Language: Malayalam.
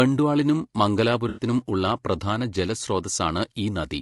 ബണ്ട്വാളിനും മംഗലാപുരത്തിനും ഉള്ള പ്രധാന ജലസ്രോതസ്സാണ് ഈ നദി.